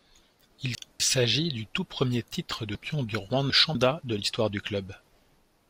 Il s’agit du tout premier titre de champion du Rwanda de l’histoire du club.